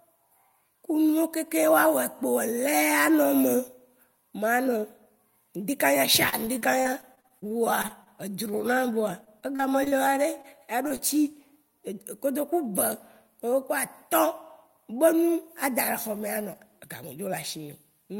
ku nuwo kekeŋ, woa wè kpo, lè a nɔmè ma no ŋ'dikanya sia ŋ'dikanya. Vɔa, edronam voa, égaméléoa ɖé. Aɖo tsi kotoku vé kotoku ati atɔ̃ bé nu a daɖé xɔmé anɔ, éga me dzo lé ashinyè.